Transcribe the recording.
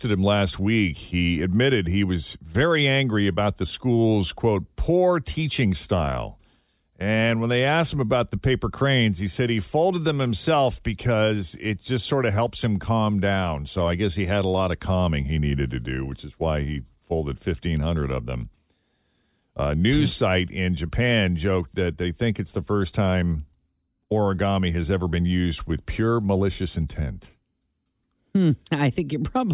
him last week, he admitted he was very angry about the school's, quote, poor teaching style. And when they asked him about the paper cranes, he said he folded them himself because it just sort of helps him calm down. So I guess he had a lot of calming he needed to do, which is why he folded 1,500 of them. A news site in Japan joked that they think it's the first time origami has ever been used with pure malicious intent. Hmm, I think you're probably